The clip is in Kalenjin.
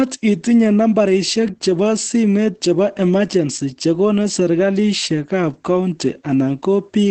itinye nambarishek chebo simet chebo emergency chekonu serikalishekab kaunti anan ko biik